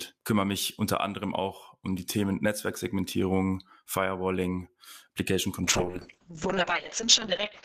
kümmere mich unter anderem auch um die Themen Netzwerksegmentierung, Firewalling, Application Control. Wunderbar. Jetzt sind schon direkt